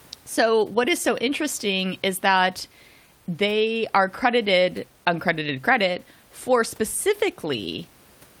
So, what is so interesting is that they are credited uncredited credit for specifically